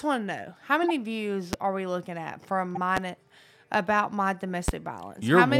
want to know how many views are we looking at from mine about my domestic violence? Your many-